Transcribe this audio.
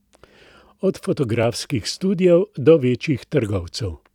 Od fotografskih studiev do večjih trgovcev.